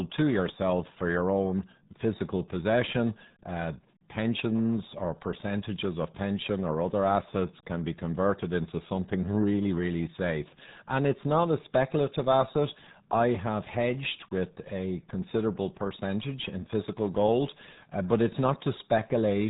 to yourself for your own physical possession. Uh, pensions or percentages of pension or other assets can be converted into something really, really safe. And it's not a speculative asset. I have hedged with a considerable percentage in physical gold, uh, but it's not to speculate